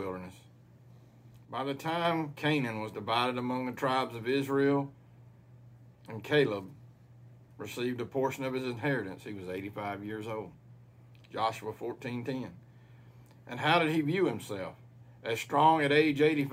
wilderness. By the time Canaan was divided among the tribes of Israel, and Caleb received a portion of his inheritance, he was 85 years old. Joshua 14:10. And how did he view himself? As strong at age